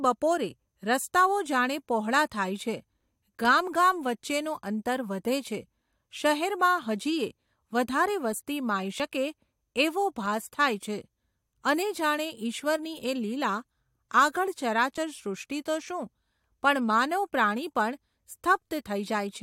બપોરે, રસ્તાઓ જાણે પહોળા થાય છે, ગામ ગામ વચ્ચેનું અંતર વધે છે, શહેરમાં હજીયે, વધારે વસ્તી માઈ શકે, એવો ભાસ થાય છે, અને જાણે ઈશ્વરની એ લીલા, આગળ ચરાચર સૃષ્ટિ તો શું, પણ માનવ પ્રાણી પણ, સ્તબ્ધ થઈ જાય છે.